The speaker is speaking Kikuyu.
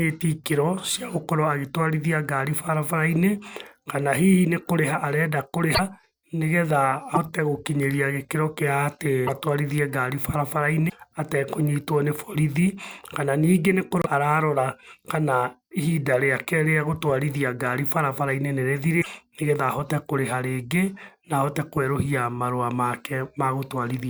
ikĩro, cia gũkorũo agĩtwarithia ngari barabara-inĩ, kana hihi nĩ kũrĩha arenda kũrĩha, nĩgetha ahote gũkinyĩria gĩkĩro kĩa atĩ atwarithie ngari barabara-inĩ, atekũnyitũo nĩ borothi, kana ningĩ nĩ kũrora ararora kana, ihinda rĩake rĩa gũtwarithia ngari barabara-inĩ nĩrĩthirĩte, nĩgetha ahote kũrĩha rĩngĩ, na ahote kũerũhia marũa make ma gũtũarithia